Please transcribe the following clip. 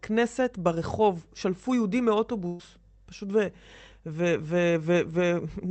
הכנסת, ברחוב, שלפו יהודים מאוטובוס. פשוט ו... ונעלמו